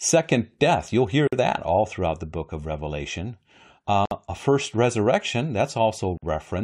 Second death, you'll hear that all throughout the book of Revelation uh, a first resurrection, that's also referenced.